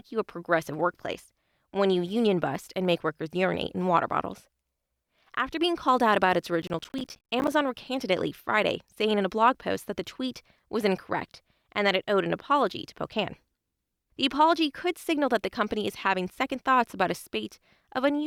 make you a progressive workplace when you union bust and make workers urinate in water bottles. After being called out about its original tweet, Amazon recanted it late Friday, saying in a blog post that the tweet was incorrect and that it owed an apology to Pocan. The apology could signal that the company is having second thoughts about a spate of